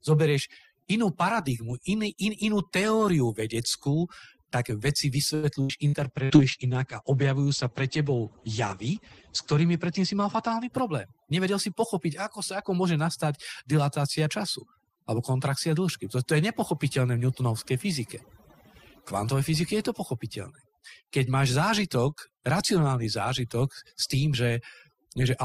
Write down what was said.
zoberieš inú paradigmu, in, in, inú teóriu vedeckú, tak veci vysvetľuješ, interpretuješ inak a objavujú sa pre tebou javy, s ktorými predtým si mal fatálny problém. Nevedel si pochopiť, ako sa ako môže nastať dilatácia času alebo kontrakcia dĺžky. To, to je nepochopiteľné v newtonovskej fyzike kvantovej fyziky je to pochopiteľné. Keď máš zážitok, racionálny zážitok s tým, že nie, že,